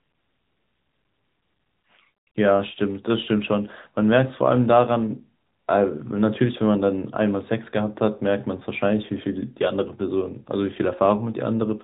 Ja, stimmt, das stimmt schon. Man merkt es vor allem daran, äh, natürlich, wenn man dann einmal Sex gehabt hat, merkt man es wahrscheinlich, wie viel die andere Person, also wie viel Erfahrung die andere